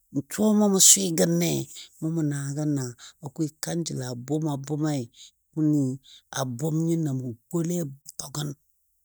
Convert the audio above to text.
n suwa mɔ mʊn swɨ gənne mɔ mʊn naa gən naa akwai kanjəllo a bʊma bʊmai wʊnɨ a bʊm nyo na mɔ kole a bʊtɔ gən,